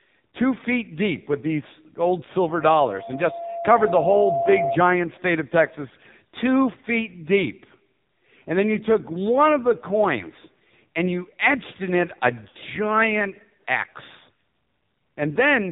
two feet deep with these old silver dollars and just covered the whole big giant state of Texas two feet deep. And then you took one of the coins and you etched in it a giant X. And then